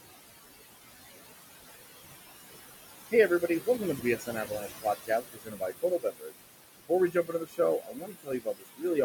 Hey everybody, welcome to the BSN Avalanche podcast presented by Total Beverage. Before we jump into the show, I want to tell you about this really